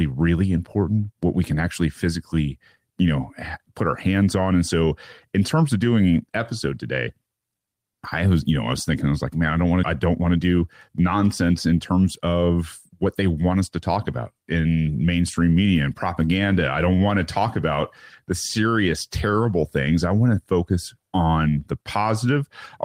really important what we can actually physically you know put our hands on and so in terms of doing an episode today i was you know i was thinking i was like man i don't want to i don't want to do nonsense in terms of what they want us to talk about in mainstream media and propaganda i don't want to talk about the serious terrible things i want to focus on the positive i